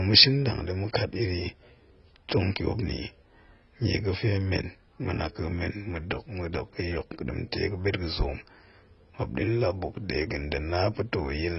ma̱ shin ndang de ma̱ kat iri tong tiop na̱i niega̱fe men, ma̱ naka̱ men ma̱ dok, ma̱dok ga̱ yok dentei ga̱ pa̱zung ga̱ zoom muop din la̱ buk dega̱nda̱ na pa̱ du yil